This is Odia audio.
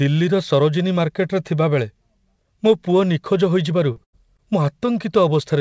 ଦିଲ୍ଲୀର ସରୋଜିନୀ ମାର୍କେଟରେ ଥିବାବେଳେ, ମୋ ପୁଅ ନିଖୋଜ ହୋଇଯିବାରୁ ମୁଁ ଆତଙ୍କିତ ଅବସ୍ଥାରେ